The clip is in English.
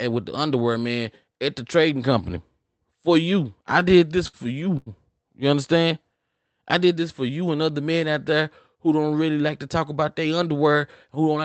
eh, with the underwear man at the trading company for you. I did this for you. You understand? I did this for you and other men out there who don't really like to talk about their underwear, who don't like